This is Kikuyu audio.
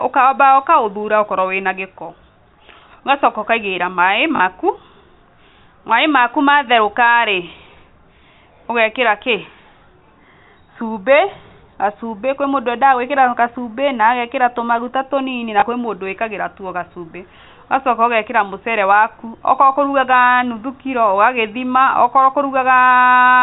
ũkaha wambaga ũkaũthura okorwo wĩna gĩko ũgacoka ũkaigĩrĩra maĩ maku, maĩ maku matherũka rĩ ũgekĩra kĩ, cumbĩ gacumbĩ, kwĩ mũndũ wendaga gwĩkĩra gacumbĩ na agekĩra tũmaguta tũnini na kwĩ mũndũ wĩkagĩra tu o gacumbĩ, ũgacoka ũgekĩra mũcere waku, akorwo ũkũrugaga nuthu kiro ũgagĩthima, okorwo ũkũrugagaaa